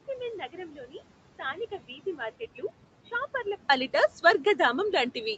చి మిన్ నగరంలోని స్థానిక వీధి మార్కెట్లు షాపర్ల పాలిట స్వర్గధామం లాంటివి.